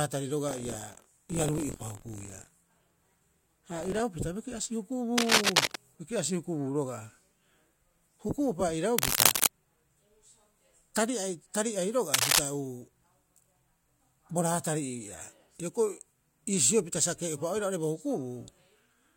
raatari rogaa ia ia rui'uopa hukuiaa. Ha iraupita biki'asi hukubuu, biki'asi hukubuu roga'a. Huku'upa iraupita, tari'ai, tari'ai rogaa pita uu, bo raatari ii'aa. Hioko'i iisio pita sakee'upa oira bo hukubuu